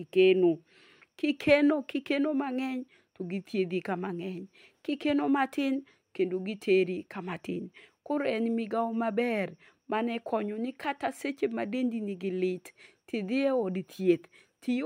ikeno kikeno mangeny togithiedhi mangeny kikeno mati to giteri kama tin koro ne en migao maber manekonyo ni kata seche madendi nigi lit tidhi eod thieth